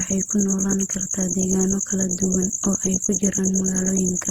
waxay ku noolaan kartaa deegaanno kala duwan, oo ay ku jiraan magaalooyinka.